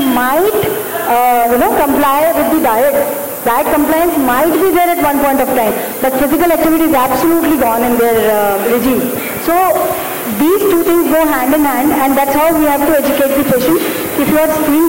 might, uh, you know, comply with the diet Bad compliance might be there at one point of time, but physical activity is absolutely gone in their uh, regime. So these two things go hand in hand and that's how we have to educate the patient. If you are seeing